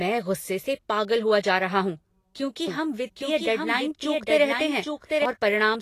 मैं गुस्से से पागल हुआ जा रहा हूं क्योंकि हम वित्तीय डेडलाइन चूकते रहते हैं और परिणामस्वरूप